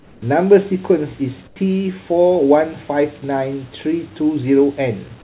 number sequence is T four one five nine three two zero N